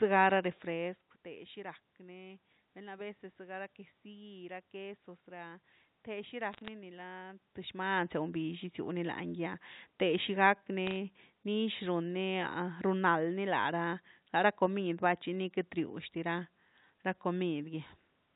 zëga ra refresc’w te xi rack ni, val’na a veces, zëga ra quesill, ra quesos re’ah teh xi rack ni, nila th xman, nzewbix gisiu ni lany gy’a the xi gack ni nix run ni, run nald ni lá ra la rá comid va tchi ni queity riux di ra comid gy.